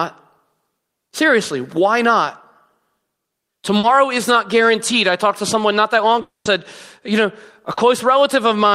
not? Seriously, why not? Tomorrow is not guaranteed. I talked to someone not that long said, you know, a close relative of mine